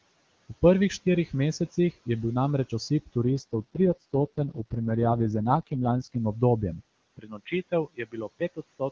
V prvih štirih mesecih je bil namreč osip turistov triodstoten v primerjavi z enakim lanskim obdobjem, prenočitev je bilo pet